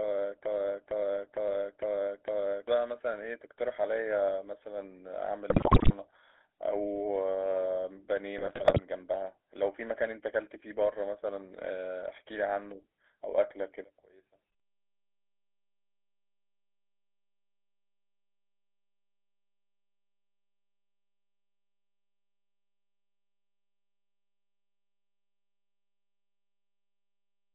بقى مثلا ايه تقترح عليا مثلا اعمل مكرونة او آه، بانيه مثلا جنبها لو في مكان انت اكلت فيه بره مثلا آه، احكي لي عنه او اكلة كده كويسة